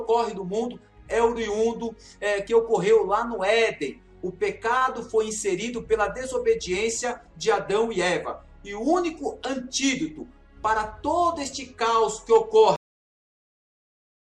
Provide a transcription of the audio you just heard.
ocorre no mundo é oriundo é, que ocorreu lá no Éden. O pecado foi inserido pela desobediência de Adão e Eva. E o único antídoto para todo este caos que ocorre